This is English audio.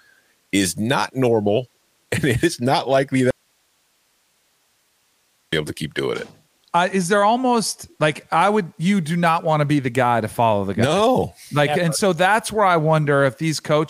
is not normal, and it is not likely that be able to keep doing it uh, is there almost like I would you do not want to be the guy to follow the guy. No. Like Never. and so that's where I wonder if these coaches